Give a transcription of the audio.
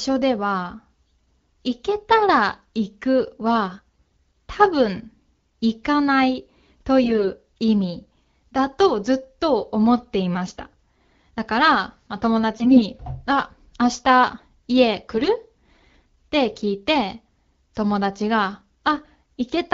所では行けたら行くは多分行かないという意味だとずっと思っていましただから、まあ、友達に「あ明日家来る?」って聞いて友達が「あ行けた